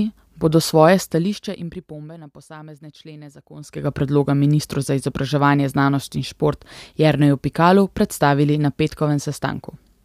bodo svoje stališče in pripombe na posamezne člene zakonskega predloga ministru za izobraževanje, znanost in šport Jerneju Pikalu predstavili na petkovem sestanku.